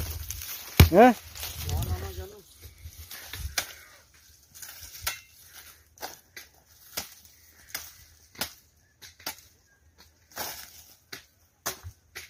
¿Eh?